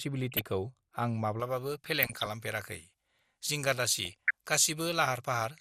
रेसपनसिबिलिटिखौ आं माब्लाबाबो फेलें खालामफेराखै जिंगादासि गासिबो लाहार फाहार